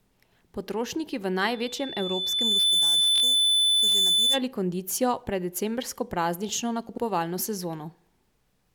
Potrošniki v največjem evropskem gospodarstvu so že nabirali kondicijo pred decembrsko praznično nakupovalno sezono.